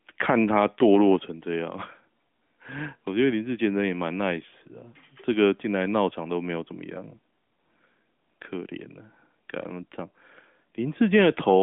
看他堕落成这样，我觉得林志真人也蛮 nice 的。这个进来闹场都没有怎么样，可怜啊，搞成这样。林志健的头